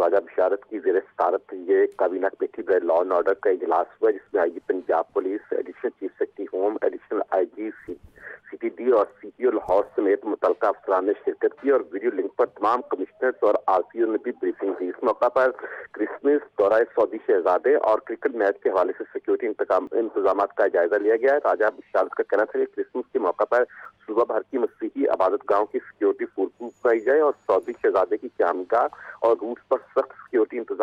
राजा बशारत की जेर सदारत ये काबीना कमेटी पर लॉ एंड ऑर्डर का इजलास हुआ जिसमें I G Punjab police additional chief secretary home additional I G C D और सीपीओ लाहौर समेत मुतल अफसरान ने शिरकत की और वीडियो लिंक पर तमाम कमिश्नर्स और ओ ने भी ब्रीफिंग दी इस मौका पर क्रिसमस दौरा सऊदी शहजादे और क्रिकेट मैच के हवाले से सिक्योरिटी इंतजाम का जायजा लिया गया राजा बिशाल का कहना था कि क्रिसमस के मौका पर सुबह भर की मसीही आबादत गांव की सिक्योरिटी प्रूफ कराई जाए और सऊदी शहजादे की क्यामिका और रूट पर सख्त सिक्योरिटी इंतजाम